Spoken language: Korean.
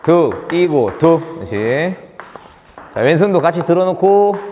두 뛰고 두 다시 자 왼손도 같이 들어놓고